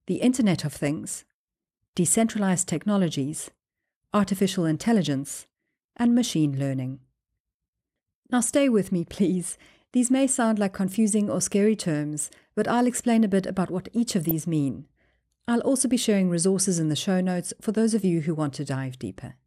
the Internet of Things, decentralized technologies, artificial intelligence, and machine learning. Now, stay with me, please. These may sound like confusing or scary terms, but I'll explain a bit about what each of these mean I'll also be sharing resources in the show notes for those of you who want to dive deeper.